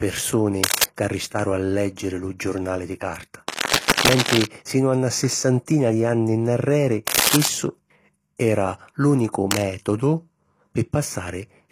pirsuni ca ristaru a lèggiri lu giurnali di carta, mentri sinu a na sissantina di anni nnarreri chissu èra l’ùnicu mètodu pi passari